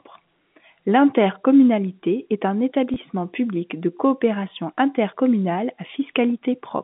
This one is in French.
L'intercommunalité est un établissement public de coopération intercommunale à fiscalité propre.